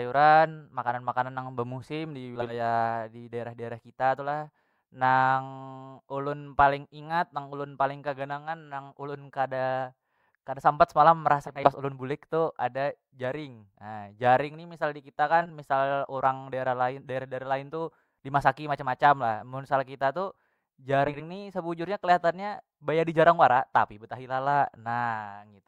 sayuran makanan- makanan nang bemusim diwilayah di daerah- daerah kita tu lah nang ulun paling ingat nang ulun paling kaganangan nang ulun kada- kada sampat marasai pas ulun bulik tu ada jaring jaring ni misal dikita kan misal urang daerah lain daerah- daerah lain tu dimasaki macam- macam lah mun misal kita tu jaring ni sebujurnya keliatannya baya di jarang wara tapi be tahi lala nah ngitu